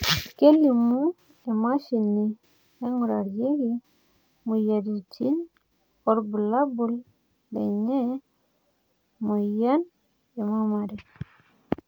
kelimu emashini naingurarieki imoyiaritin irbulabol lena moyian e mammary